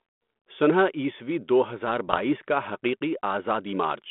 سنہ عیسوی دو ہزار بائیس کا حقیقی آزادی مارچ